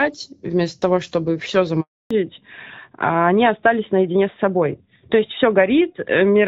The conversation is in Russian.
вместо того, чтобы все заморозить, а, они остались наедине с собой. То есть все горит, э, мир